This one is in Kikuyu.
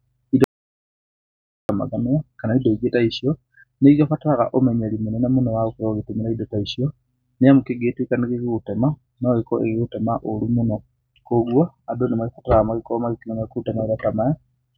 indo ta mathanwa, kana indo ingĩ ta icio, nĩ cibataraga ũmenyereri mũnene mũno wa gũkorwo ũkĩhũthĩra indo ta icio, nĩ amu kĩngĩgĩtuĩka nĩgĩgũgũtema, nogĩkorwo gĩgĩgũtema ũru mũno. Koguo andũ nĩ magĩbataraga magĩkorwo magĩkĩmyera kũruta mawĩra ta maya